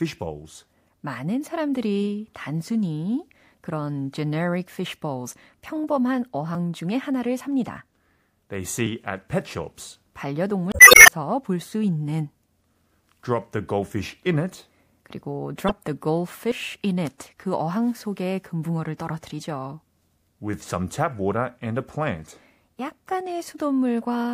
fish bowls. 많은 사람들이 단순히 그런 generic fish bowls, 평범한 어항 중에 하나를 삽니다. They see at pet shops. 반려동물 가게에서 볼 수 있는 Drop the goldfish in it. 그리고 drop the goldfish in it. 그 어항 속에 금붕어를 떨어뜨리죠. With some tap water and a plant. 약간의 수돗물과